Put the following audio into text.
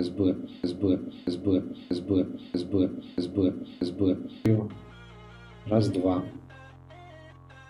бы, магию, раз-два.